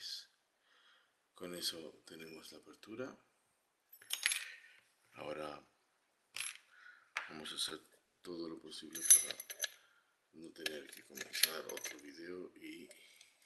es con eso tenemos la apertura Ahora vamos a hacer todo lo posible para no tener que comenzar otro video y